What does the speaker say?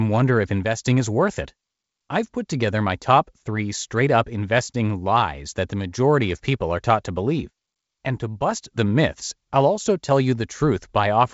wonder if investing is worth it. I've put together my top three straight up investing lies that the majority of people are taught to believe. And to bust the myths, I'll also tell you the truth by offering